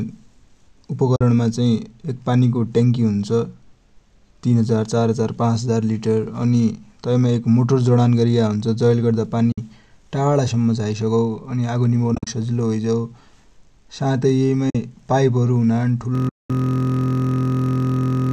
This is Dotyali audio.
उपकरण माइ पानि को ट्याङ्कि हुन्छ, तीन हजार, चार हजार, पाँच हजार लिटर अनि तै माइ एक मोटोर जडान गरिएको हुन्छ जैले गर्दा पानि टाढा सम्म झाइसकौ अनि आगो निमौनाकि सजिलो भैझउ। साथै यै माइ पाइप हरु हुनान ठुलो